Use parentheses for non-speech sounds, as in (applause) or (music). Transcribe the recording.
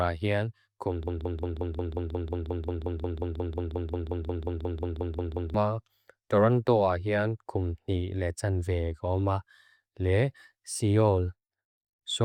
hyen kumni kaoma. (hesitation) Torontoa hyen kumni le tsanve kaoma. (hesitation) Le